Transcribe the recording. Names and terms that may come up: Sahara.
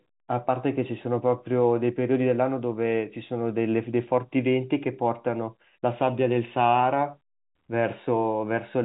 a parte che ci sono proprio dei periodi dell'anno dove ci sono delle- dei forti venti che portano la sabbia del Sahara verso, verso